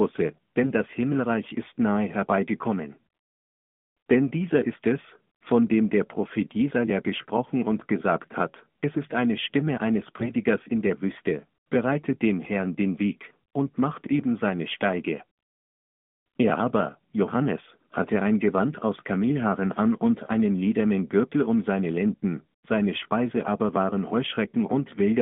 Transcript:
Busse, denn das Himmelreich ist nahe herbeigekommen. Denn dieser ist es, von dem der Prophet Jesaja gesprochen und gesagt hat, es ist eine Stimme eines Predigers in der Wüste, bereitet dem Herrn den Weg, und macht eben seine Steige, er aber, Johannes, hatte ein Gewand aus Kamelhaaren an und einen ledernen Gürtel um seine Lenden, seine Speise aber waren Heuschrecken und wilder